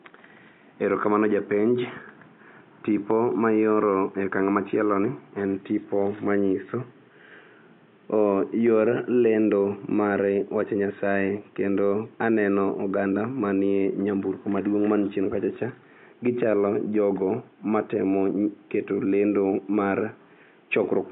Erokamano japenj, tipo ma ioro e akang' machieloni en tipo manyiso yor lendo mar weche Nyasaye kendo aneno oganda manie ii nyamburko maduong' mani chien kacha cha. Gichalo jogo matemo keto lendo mar chokruok